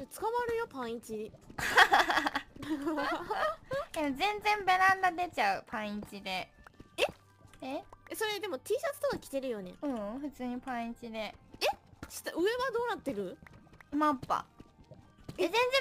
ゃ捕まるよパンイチ 全然ベランダ出ちゃうパンイチでええそれでも T シャツとか着てるよねうん普通にパンイチでえ下上はどうなってるマッパえ全然